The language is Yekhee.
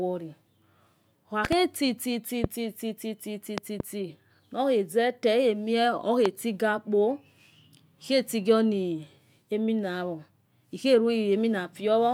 okhaleue tititititi nokuozo tota lkhe muo ukuotigalepo